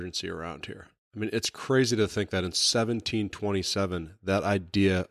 emergency around here. I mean, it's crazy to think that in 1727, that idea